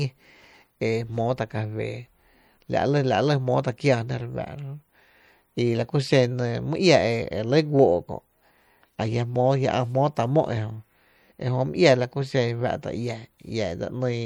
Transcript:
ñí e jmoota’ cafee, la’ lɇ jmoo tá’ kiáa jná re fá’ra jö, i la ku xen my ia e re lɇ´guoo’ kö’ ajia’ jmootá’ mó ejö la ku xen fá’ta’ iá, iá e dse ‘nii